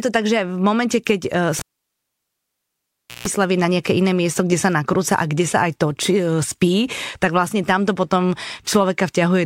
to tak, že v momente, keď e, Bratislavy na nejaké iné miesto, kde sa nakrúca a kde sa aj točí, e, spí, tak vlastne tamto potom človeka vťahuje